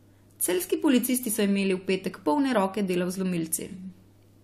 Celjski policisti so imeli v petek polne roke dela z vlomilci.